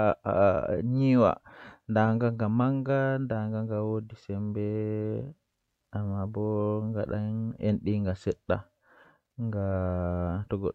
kuugan tomi warti be kikide mi yiiwa